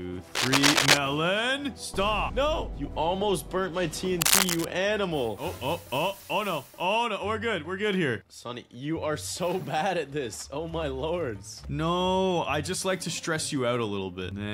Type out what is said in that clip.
three. Melon, stop. No, you almost burnt my TNT, you animal. Oh, oh, oh, oh no. Oh no, we're good. We're good here. Sunny, you are so bad at this. Oh my lords. No, I just like to stress you out a little bit. And